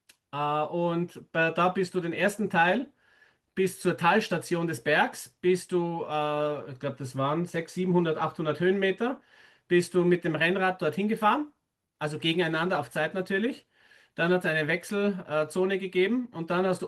Äh, und bei, da bist du den ersten Teil bis zur Talstation des Bergs bist du, äh, ich glaube, das waren 600, 700, 800 Höhenmeter, bist du mit dem Rennrad dorthin gefahren, also gegeneinander auf Zeit natürlich. Dann hat es eine Wechselzone äh, Zone gegeben und dann hast du,